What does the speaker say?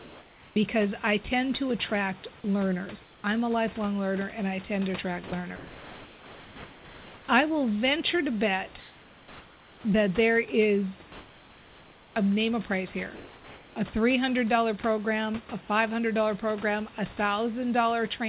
because I tend to attract learners. I'm a lifelong learner and I tend to attract learners. I will venture to bet that there is a name a price here a $300 program, a $500 program, a $1,000